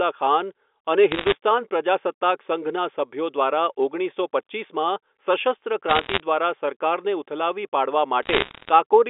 ઉલ્લા ખાન અને હિન્દુસ્તાન પ્રજાસત્તાક સંઘના સભ્યો દ્વારા ઓગણીસો પચ્ચીસમાં સશસ્ત્ર ક્રાંતિ દ્વારા સરકારને ઉથલાવી પાડવા માટે કાકોરી